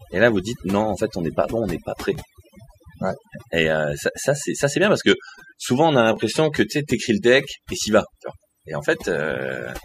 et là vous dites non, en fait on n'est pas bon, on n'est pas prêt. Ouais. Et euh, ça, ça c'est, ça c'est bien parce que souvent on a l'impression que tu écris le deck et s'y va, tu vois. Et en fait,